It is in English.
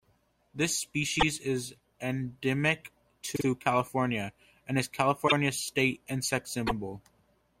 This species is endemic to California, and is California's state insect symbol.